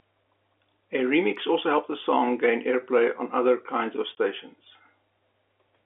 A remix also helped the song gain airplay on other kinds of stations.